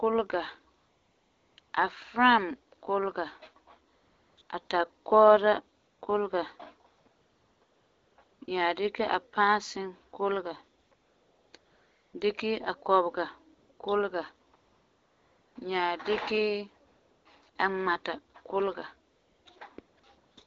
kulega, Afram kulega, Atakɔɔra kulega. Nyaa dikɛ Apaasin kulega, dikɛ Akɔbega kulega, nyaa dikɛ Aŋmata kulega.